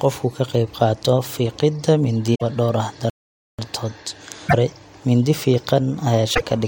qofku ka qeyb qaato fiiqidda mindiyaha dhowr ah dartood. hore, mindi fiiqan ayaa ka